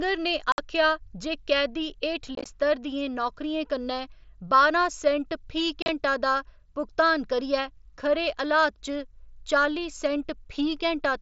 ने आखेआ जे कैदी हेठले स्तर दियें नौकरियें कन्नै बारां सेंट फी घैंटा दा भुगतान करियै खरे हलात च चाली सेंट फी घैंटा